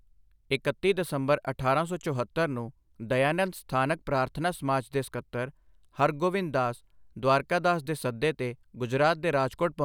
ਇਕੱਤੀ ਦਸੰਬਰ ਅਠਾਰਾਂ ਸੌ ਚੋਹਤੱਰ ਨੂੰ ਦਯਾਨੰਦ ਸਥਾਨਕ ਪ੍ਰਾਰਥਨਾ ਸਮਾਜ ਦੇ ਸਕੱਤਰ ਹਰਗੋਵਿੰਦ ਦਾਸ ਦ੍ਵਾਰਕਾਦਾਸ ਦੇ ਸੱਦੇ 'ਤੇ ਗੁਜਰਾਤ ਦੇ ਰਾਜਕੋਟ